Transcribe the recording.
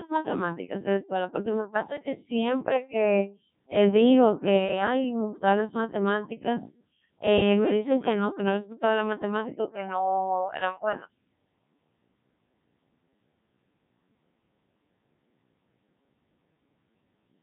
las matemáticas en la escuela? Porque me pasa que siempre que eh, digo que, ay, me gustaban las matemáticas, eh, me dicen que no, que no les gustaba la matemática o que no eran buenos.